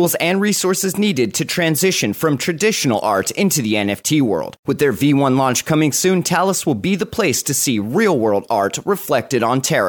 and resources needed to transition from traditional art into the NFT world. With their V1 launch coming soon, Talis will be the place to see real world art reflected on Terra.